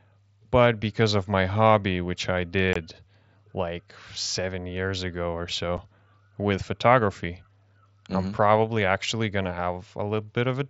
But because of my hobby, which I did like seven years ago or so, with photography, mm-hmm. I'm probably actually gonna have a little bit of a